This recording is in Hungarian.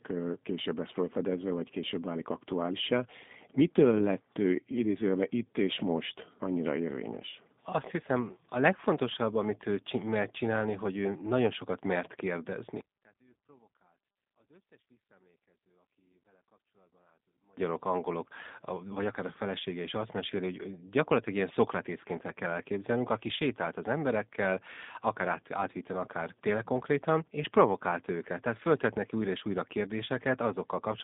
később lesz felfedezve, vagy később válik aktuálisá. Mitől lett ő idézőjelben itt és most annyira érvényes? Azt hiszem, a legfontosabb, amit ő mert csinálni, hogy ő nagyon sokat mert kérdezni. Tehát ő provokált. Az összes visszaemlékező, aki vele kapcsolatban állt, magyarok, angolok, vagy akár a felesége is azt meséli, hogy gyakorlatilag ilyen szokratészként kell elképzelnünk, aki sétált az emberekkel, akár át, átvitten, akár tényleg konkrétan, és provokált őket. Tehát föltett neki újra és újra kérdéseket azokkal kapcsolatban,